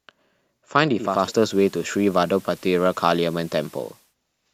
find the fastest way to Sri Vadapathira Kaliamman Temple